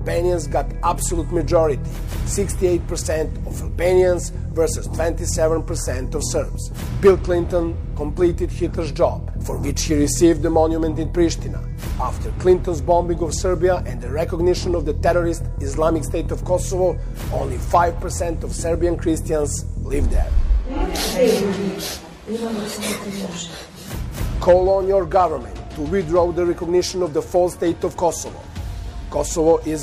Albanians got absolute majority, 68% of Albanians versus 27% of Serbs. Bill Clinton completed Hitler's job, for which he received the monument in Pristina. After Clinton's bombing of Serbia and the recognition of the terrorist Islamic State of Kosovo, only 5% of Serbian Christians live there. Call on your government to withdraw the recognition of the false state of Kosovo Kosovo is